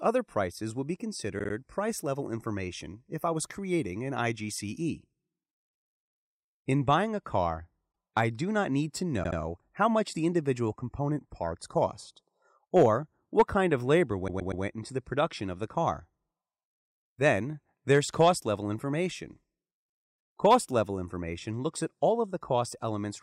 other prices would be considered price level information if I was creating an IGCE. In buying a car, I do not need to know how much the individual component parts cost, or what kind of labor went into the production of the car. Then, there's cost level information. Cost level information looks at all of the cost elements